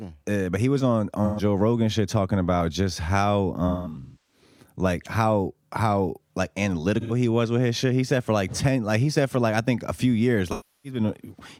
Yeah, but he was on on Joe Rogan shit talking about just how um like how how like analytical he was with his shit. He said for like 10, like he said for like, I think a few years, been,